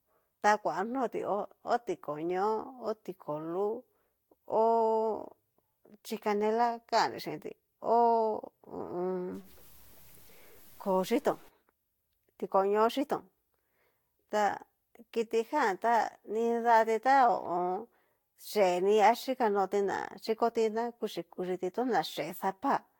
ta kua noti hó ho tikoño o tiko lu, o chikanela kanri chinti hó hu u un. koo yitón, tikoño yitón ta kitijan tá nidata ta ho o on. yee ni a chikano ti na há xhikotí, na kuxi kuxiti toña yee sapá